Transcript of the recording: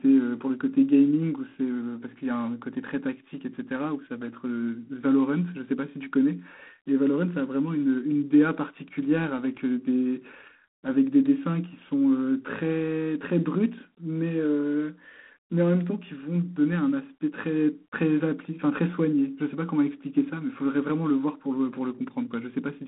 euh, pour le côté gaming, où c'est, euh, parce qu'il y a un côté très tactique, etc., où ça va être euh, Valorant, je sais pas si tu connais. Et Valorant, ça a vraiment une, une DA particulière avec euh, des, avec des dessins qui sont euh, très, très bruts, mais, euh, mais en même temps qui vont donner un aspect très, très appli, enfin, très soigné. Je ne sais pas comment expliquer ça, mais il faudrait vraiment le voir pour le, pour le comprendre, quoi. Je ne sais pas si